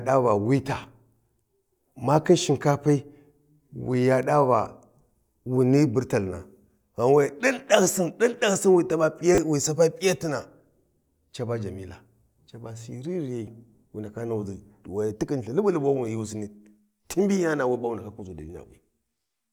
ɗa va wita ma khin shinkapai wi ya ɗa va wun ni burtalina ghawe ɗin ɗahyisi ɗin ɗahyisi wi sapa P’iyatina ca ba Jamila caba siriryan wu ndaka nahuʒi wa tikhinltha ca ba Liɓuliɓi ghi wu kuʒi ti ɓiyana we ba wu ndaka kuʒu za.